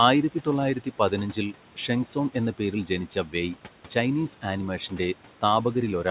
ആയിരത്തി തൊള്ളായിരത്തി പതിനഞ്ചിൽ ഷെങ് സോങ് എന്ന പേരിൽ ജനിച്ച വെയ് ചൈനീസ് ആനിമേഷന്റെ സ്ഥാപകരിലൊരാളായി